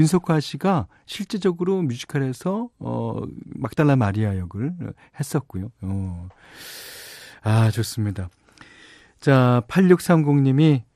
윤석화 씨가 실제적으로 뮤지컬에서 어 막달라 마리아 역을 했었고요. 어. 아, 좋습니다. 자, 8630님이,